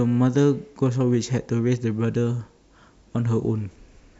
mother goshawk which had to raise the brood on her own